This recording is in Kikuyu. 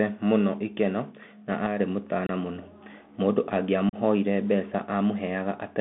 mũno ikeno na arĩ mũtana mũno, mũndũ angiamũhoire mbeca amũheaga atarĩ